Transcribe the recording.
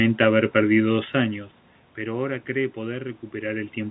lamenta haber perdido dos años, pero ahora cree poder recuperar el tiempo